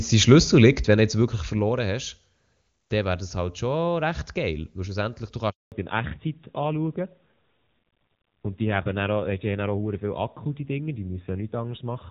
jetzt die Schlüssel liegt, wenn du jetzt wirklich verloren hast, dann wäre das halt schon recht geil. Weil schlussendlich, du kannst halt in Echtzeit anschauen. Und die haben dann auch, die haben auch viel Akku, die Dinge. Die müssen ja nichts anderes machen,